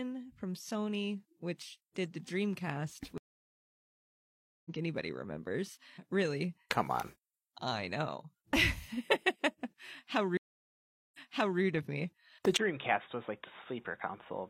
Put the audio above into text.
from Sony, which did the Dreamcast, which think anybody remembers, really. Come on. I know. How rude of me. The Dreamcast was like the sleeper console of